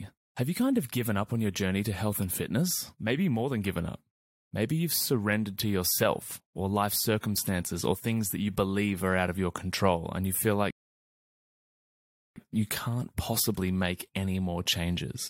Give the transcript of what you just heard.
Have you kind of given up on your journey to health and fitness? Maybe more than given up. Maybe you've surrendered to yourself or life circumstances or things that you believe are out of your control and you feel like you can't possibly make any more changes.